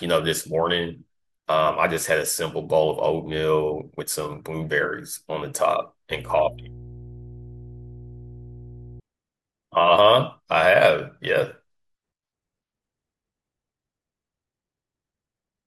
you know, this morning, um, I just had a simple bowl of oatmeal with some blueberries on the top and coffee. Uh-huh. I have. Yeah.